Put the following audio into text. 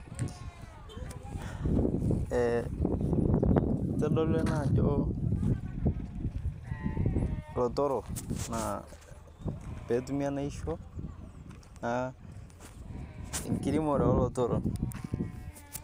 Itodolu ena ajo ilotorok petumi enaisho naa enkiremore olotorok.